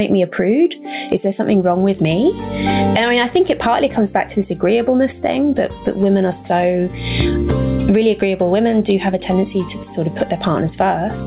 make me a prude? Is there something wrong with me? And I mean, I think it partly comes back to this agreeableness thing that, that women are so really agreeable women do have a tendency to sort of put their partners first.